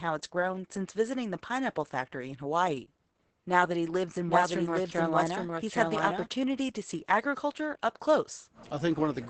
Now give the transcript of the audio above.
how it's grown since visiting the pineapple factory in Hawaii. Now that he lives in western North Carolina, he's had the opportunity to see agriculture up close. I think one of the